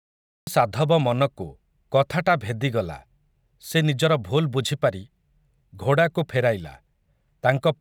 ସାଧବ ମନକୁ, କଥାଟା ଭେଦିଗଲା, ସେ ନିଜର ଭୁଲ ବୁଝିପାରି, ଘୋଡ଼ାକୁ ଫେରାଇଲା, ତାଙ୍କ